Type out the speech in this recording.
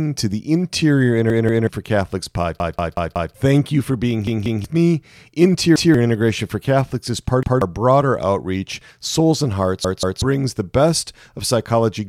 to the Interior Integration for Catholics podcast. Thank you for being here with me. Interior Integration for Catholics is part of our broader outreach, Souls and Hearts, which brings the best of psychology